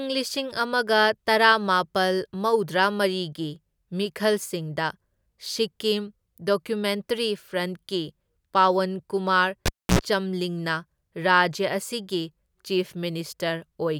ꯂꯤꯁꯤꯡ ꯑꯃꯒ ꯇꯔꯥꯃꯥꯄꯜ ꯃꯧꯗ꯭ꯔꯥ ꯃꯔꯤꯒꯤ ꯃꯤꯈꯜꯁꯤꯡꯗ, ꯁꯤꯛꯀꯤꯝ ꯗꯦꯃꯣꯀ꯭ꯔꯦꯇꯤꯛ ꯐ꯭ꯔꯟꯠꯀꯤ ꯄꯋꯟ ꯀꯨꯃꯥꯔ ꯆꯝꯂꯤꯡꯅ ꯔꯥꯖ꯭ꯌ ꯑꯁꯤꯒꯤ ꯆꯤꯐ ꯃꯤꯅꯤꯁꯇꯔ